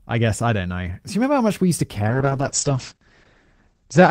I guess I don't know. Do you remember how much we used to care about that stuff? So I